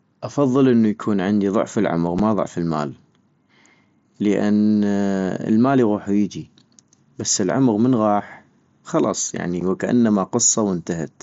افضل انو يكون عندي ضعف العمغ ما ضعف المال - لان المال يغوح ويجي ، بس العمغ من غاح خلص يعني وكأنما قصة وانتهت